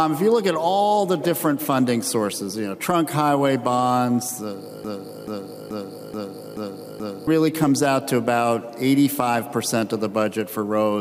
If you look at all the different funding sources, you know, trunk highway bonds, the, really comes out to about 85% of the budget for roads,